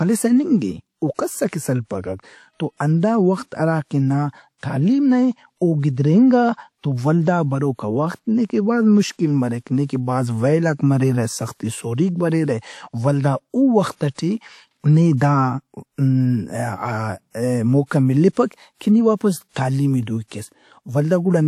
خلسہ ہِننگ اے۔ او کس ئکہ سلپکک۔ تو ہندا وخت ہرا کہ نا تعلیم نئے او گِدرینگا تو ولدا بروکا وخت نے کہ بھاز مشکل مریک، نے کہ بھاز ویلاک مریرہ، سخی سوریک بریرہ۔ ولدا او وخت ئٹے نے دا ن-ا-آ-ئے- موقع ملپک کہ نی واپس تعلیم ئے دوئی کیس۔ ولدا گڑا